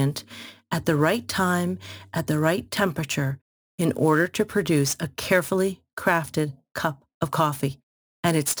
at the right time, at the right temperature, in order to produce a carefully crafted cup of coffee. And it's